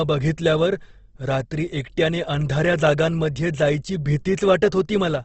बघितल्यावर रात्री एकट्याने अंधाऱ्या जागांमध्ये जायची भीतीच वाटत होती मला.